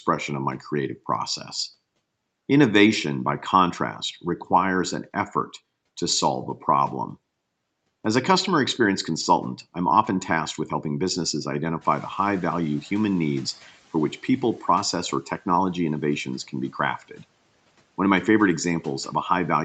expression of my creative process. Innovation, by contrast, requires an effort to solve a problem. As a customer experience consultant, I'm often tasked with helping businesses identify the high value human needs for which people, process, or technology innovations can be crafted. One of my favorite examples of a high value